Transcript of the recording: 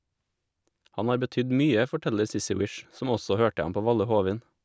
Han har betydd mye, forteller Sissy Wish, som også hørte ham på Valle Hovin.